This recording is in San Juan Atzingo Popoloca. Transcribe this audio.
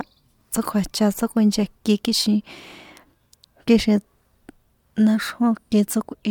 tsókjuacha tsókuinchenkin kixin kixin náxrjón kin